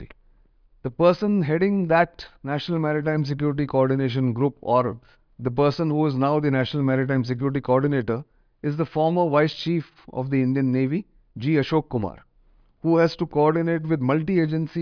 The person heading that National Maritime Security Coordination Group or the person who is now the National Maritime Security Coordinator is the former Vice Chief of the Indian Navy, G. Ashok Kumar, who has to coordinate with multi-agency